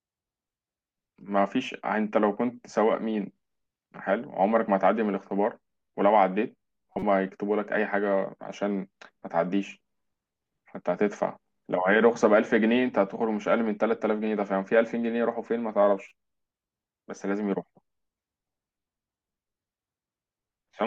ما فيش انت لو كنت سواق مين حلو عمرك ما هتعدي من الاختبار ولو عديت هما هيكتبوا لك اي حاجه عشان ما تعديش انت هتدفع لو هي رخصه ب 1000 جنيه انت هتخرج مش اقل من 3000 جنيه ده فاهم في 2000 جنيه يروحوا فين ما تعرفش بس لازم يروحوا عشان